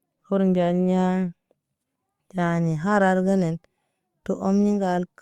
hor nɟa ɲaa. Taani harar ga nɛn tu oni ŋgal